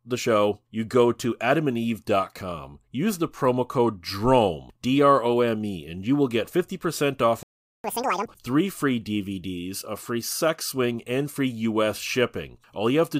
the show, you go to adamandeve.com. Use the promo code DROME, D R O M E, and you will get 50% off of a single item, three free DVDs, a free sex swing, and free US shipping. All you have to